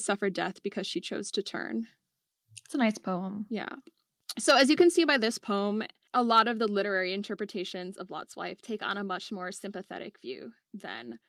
suffered death because she chose to turn. It's a nice poem. Yeah. So as you can see by this poem, a lot of the literary interpretations of Lot's wife take on a much more sympathetic view than